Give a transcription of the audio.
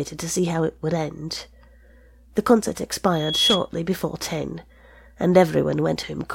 to see how it would end. The concert expired shortly before ten, and everyone went home